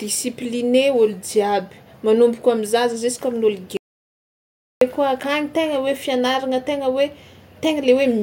discipline olo jiaby, manomboko am'zaza jusk'amin'olo koa akagny tegna hoe fianaragna tegna hoe tegna le hoe